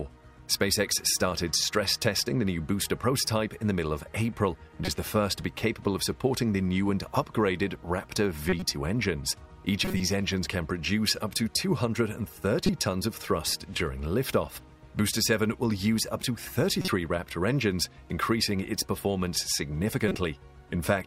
SpaceX started stress testing the new booster prototype in the middle of April and is the first to be capable of supporting the new and upgraded Raptor V2 engines. Each of these engines can produce up to 230 tons of thrust during liftoff. Booster 7 will use up to 33 Raptor engines, increasing its performance significantly. In fact,